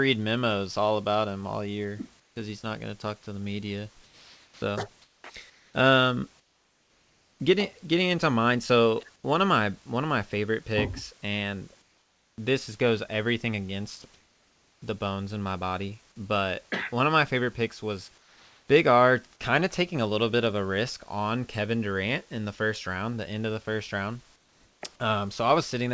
read memos all about him all year because he's not going to talk to the media. So, um, getting getting into mine. So one of my one of my favorite picks, and this is, goes everything against the bones in my body, but one of my favorite picks was Big R kind of taking a little bit of a risk on Kevin Durant in the first round, the end of the first round. Um, so I was sitting